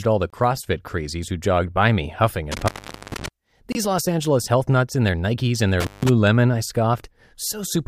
all the CrossFit crazies who jogged by me, huffing These Los Angeles health nuts in their Nikes and their Lululemon, I scoffed. So